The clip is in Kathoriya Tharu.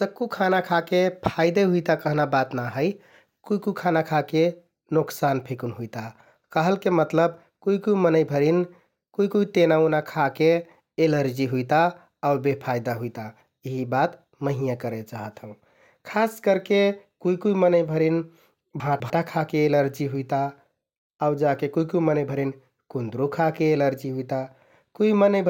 सक्कु खाना खाके फाइदे हुइता कहना बात ना है । कुइ कुइ खाना खाके नोकसान फेकुन हुइता । कहलके मतलब कुइ कुइ मनैंभरिन कुइ कुइ तेना उना खाके एलर्जि हुइता आउ बेफाइदा हुइता इहि बात मै हिंयाँ करे चाहात हौं । खास करके कुइ कुइ मनैंभरिन भाँटा खाके एलर्जि हुइता, आउ जाके कुइ कुइ मनैंभरिन कुन्दरु खाके एलर्जि हुइता । कुइ मनैंभरिन